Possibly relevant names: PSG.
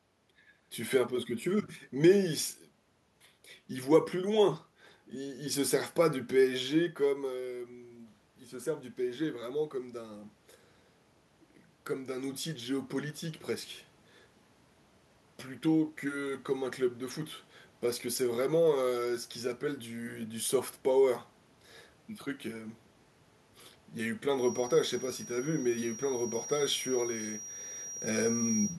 tu fais un peu ce que tu veux. Mais ils, s- ils voient plus loin. Ils, ils se servent pas du PSG comme... euh, ils se servent du PSG vraiment comme d'un comme d'un outil de géopolitique, presque. Plutôt que comme un club de foot. Parce que c'est vraiment euh, ce qu'ils appellent du, du soft power. Un truc... Il y a eu plein de reportages, je sais pas si t'as vu, mais il y a eu plein de reportages sur les euh,